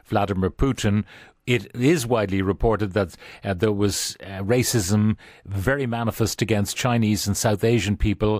Vladimir Putin. It is widely reported that uh, there was uh, racism very manifest against Chinese and South Asian people